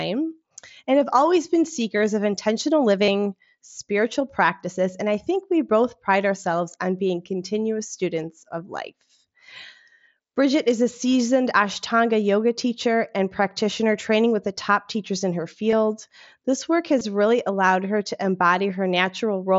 time and have always been seekers of intentional living, spiritual practices, and I think we both pride ourselves on being continuous students of life. Bridgett is a seasoned Ashtanga yoga teacher and practitioner training with the top teachers in her field. This work has really allowed her to embody her natural role